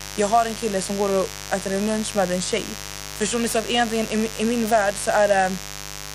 jag har en kille som går och äter en lunch med en tjej. Förstår ni? Så att egentligen i min, i min värld så är det...